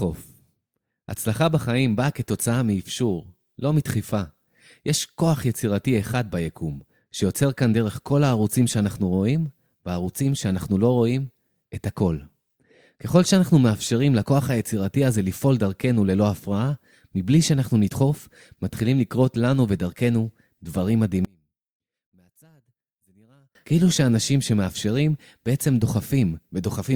לדחוף. הצלחה בחיים באה כתוצאה מאפשור, לא מדחיפה. יש כוח יצירתי אחד ביקום, שיוצר כאן דרך כל הערוצים שאנחנו רואים, והערוצים שאנחנו לא רואים, את הכל. ככל שאנחנו מאפשרים לכוח היצירתי הזה לפעול דרכנו ללא הפרעה, מבלי שאנחנו נדחוף, מתחילים לקרות לנו ודרכנו דברים מדהימים. מהצד, זה נראה כאילו שאנשים שמאפשרים בעצם דוחפים, ודוחפים